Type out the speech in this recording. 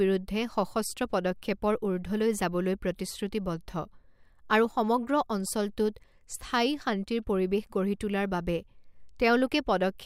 বিৰুদ্ধে সশস্ত্ৰ পদক্ষেপৰ ঊৰ্ধলৈ যাবলৈ প্ৰতিশ্ৰুতিবদ্ধ আৰু সমগ্ৰ অঞ্চলটোত স্থায়ী শান্তিৰ পৰিৱেশ গঢ়ি তোলাৰ বাবে তেওঁলোকে পদক্ষেপ